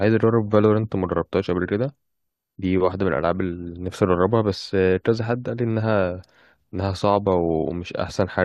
عايز اجرب فالورنت ما جربتهاش قبل كده دي واحده من الالعاب اللي نفسي اجربها بس آه، كذا حد قال لي انها انها صعبه ومش احسن حاجه